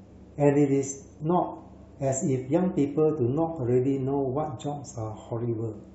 and it is not as if young people do not already know what jobs are horrible